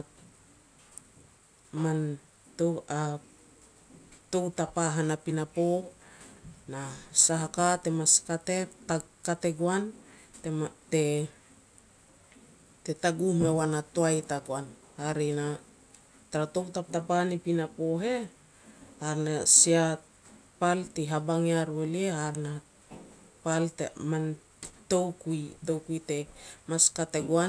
man tou tou tapa han a pinapo, na sah a ka te mas kat er, ta kat e goan te ma te-te taguh me goan a toai tagoan. Hare na tar tou taptapa ni pinapo heh, hare na sia pal ti habang ia ru elia hare na pal te man toukui, toukui te mas kat e goan.